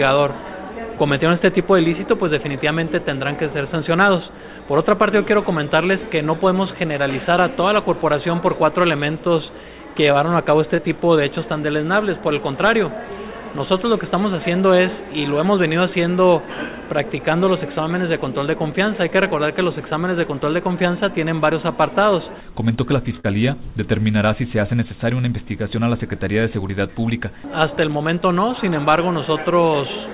cometieron este tipo de ilícito, pues definitivamente tendrán que ser sancionados. Por otra parte, yo quiero comentarles que no podemos generalizar a toda la corporación por cuatro elementos que llevaron a cabo este tipo de hechos tan deleznables. Por el contrario, nosotros lo que estamos haciendo es, y lo hemos venido haciendo practicando los exámenes de control de confianza, hay que recordar que los exámenes de control de confianza tienen varios apartados. Comentó que la Fiscalía determinará si se hace necesaria una investigación a la Secretaría de Seguridad Pública. Hasta el momento no, sin embargo nosotros